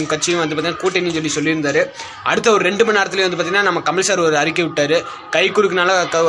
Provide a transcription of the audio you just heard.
மையம் கட்சியும் வந்து பார்த்திங்கன்னா கூட்டணின்னு சொல்லி சொல்லியிருந்தார் அடுத்த ஒரு ரெண்டு மணி நேரத்துலேயே வந்து பார்த்தீங்கன்னா நம்ம கமல் சார் ஒரு அறிக்கை விட்டார் கை குறுக்குனால